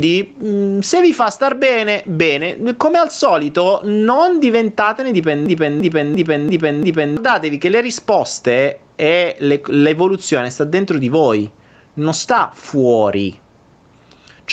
Quindi, mm, se vi fa star bene, bene. Come al solito, non diventatene dipendenti. ricordatevi che le risposte e le, l'evoluzione sta dentro di voi, non sta fuori.